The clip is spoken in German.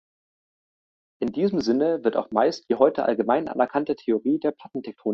In diesem Sinne wird auch meist die heute allgemein anerkannte Theorie der Plattentektonik